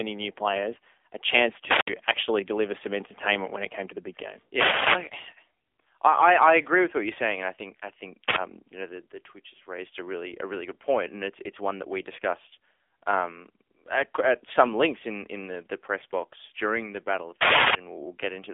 many new players a chance to actually deliver some entertainment when it came to the big game. Yeah, well, like I, I agree with what you're saying, and I think I think um, you know the, the Twitch has raised a really a really good point, and it's it's one that we discussed um, at, at, some links in in the, the press box during the Battle of the Bridge, and we'll, we'll get into